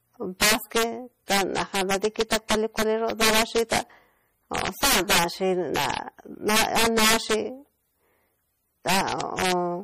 básquet ta najan dadiki ta kuali kuali yó, daxhi ta xantan chí na anaxhí ta ho o on.